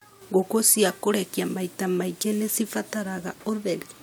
Ngũkũ cia kũrekia maita maingĩ nĩ cibataraga ũtheri